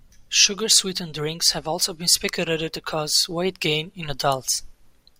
Sugar-sweetened drinks have also been speculated to cause weight gain in adults.